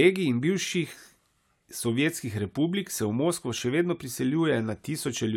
regij in bivših sovjetskih republik se v Moskvo še vedno priseljuje na tisoče